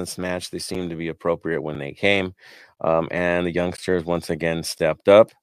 this match. They seemed to be appropriate when they came, um, and the youngsters once again stepped up.